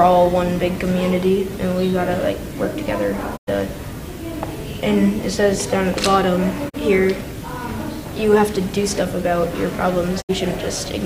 all one big community and we gotta like work together to. And it says down at the bottom here, you have to do stuff about your problems. You shouldn't just